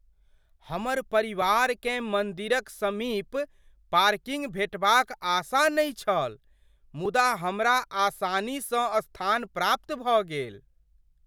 हमर परिवारकेँ मन्दिरक समीप पार्किंग भेंटबाक आशा नहि छल मुदा हमरा आसानीसँ स्थान प्राप्त भऽ गेल।